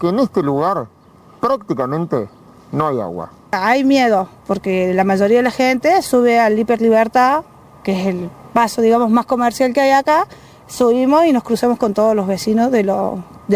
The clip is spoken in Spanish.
en este lugar prácticamente no hay agua. Hay miedo porque la mayoría de la gente sube al Hiper Libertad, que es el paso digamos más comercial que hay acá, subimos y nos cruzamos con todos los vecinos de, lo, de